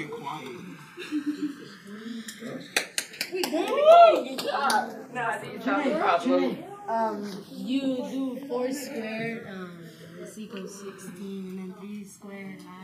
get quiet? we done. Good job. Um, you do four squared, um, equals 16, and then 3 squared, 9,